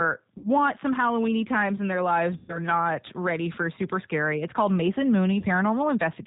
want some Halloweeny times in their lives not ready for super scary. It's called Mason Mooney Paranormal Investigator